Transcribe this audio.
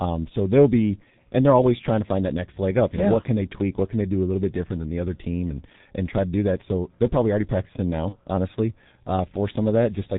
Um, so they'll be. And they're always trying to find that next leg up. You know, yeah. what can they tweak? What can they do a little bit different than the other team, and and try to do that. So they're probably already practicing now, honestly, uh, for some of that. Just like